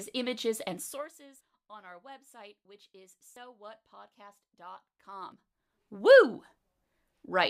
as images and sources on our website, which is sewwhatpodcast.com. Woo! Right.